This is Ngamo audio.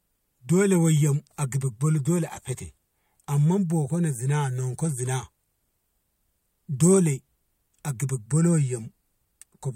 dole wai yam a gaba bolo dole a fate amma na boko zina nonko zina dole a gabag bolon ni yam